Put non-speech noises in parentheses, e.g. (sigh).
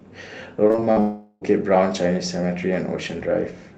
(noise) Lorong Mambong Bukit Brown Chinese Cemetery and Ocean Drive